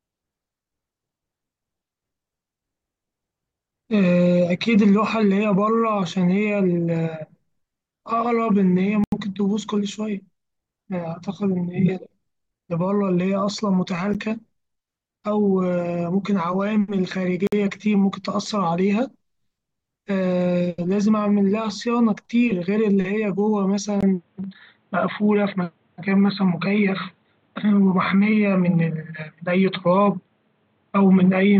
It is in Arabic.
آه، أكيد اللوحة اللي هي بره عشان هي الأقرب إن هي ممكن تبوظ كل شوية آه، أعتقد إن هي اللي بره اللي هي أصلا متهالكة أو آه، ممكن عوامل خارجية كتير ممكن تأثر عليها آه، لازم أعمل لها صيانة كتير غير اللي هي جوه مثلا مقفولة في مكان مثلا مكيف ومحمية من ال- من أي تراب أو من أي